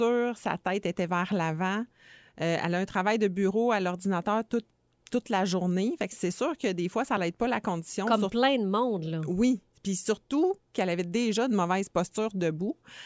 sa tête était vers l'avant. Euh, elle a un travail de bureau à l'ordinateur toute, la journée. Fait que c'est sûr que des fois, ça l'aide pas la condition. Comme plein de monde, là. Oui. Puis surtout qu'elle avait déjà de mauvaise posture debout.